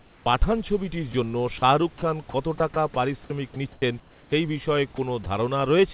‘পাঠান’ ছবিটির জন্য শাহরুখ খান কত টাকা পারিশ্রমিক নিচ্ছেন, সেই বিষয়ে কোনও ধারণা রয়েছে?